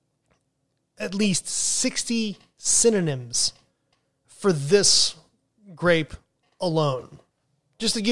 at least 60 synonyms for this grape alone. Just to give